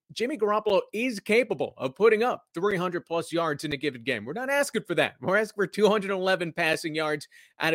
Jimmy Garoppolo is capable of putting up 300 plus yards in a given game. We're not asking for that. We're asking for 211 passing yards out